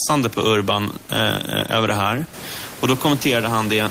på Urban eh, eh, över det här. Och Då kommenterade han det